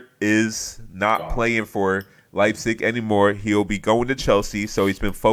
is not wow. playing for Leipzig anymore. He'll be going to Chelsea, so he's been